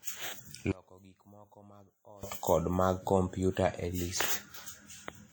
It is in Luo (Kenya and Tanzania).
loko gik moko mag ot kod mag kompyuta e list